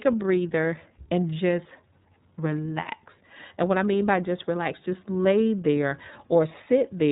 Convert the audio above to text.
a breather and just relax. And what I mean by just relax, just lay there or sit